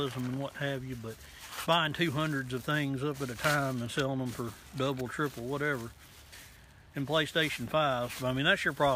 and what have you, but buying 200s of things up at a time and selling them for double, triple, whatever, and PlayStation 5s, I mean, that's your problem.